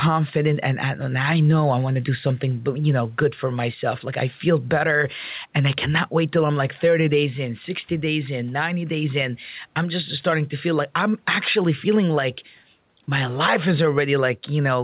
confident and, and i know i want to do something you know good for myself like i feel better and i cannot wait till i'm like 30 days in 60 days in 90 days in i'm just starting to feel like i'm actually feeling like my life is already like you know